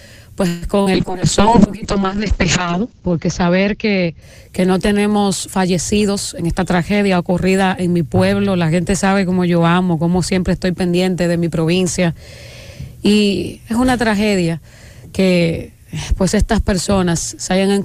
pues con el corazón un poquito más despejado, porque saber que, que no tenemos fallecidos en esta tragedia ocurrida en mi pueblo, la gente sabe cómo yo amo, cómo siempre estoy pendiente de mi provincia, y es una tragedia que pues estas personas se hayan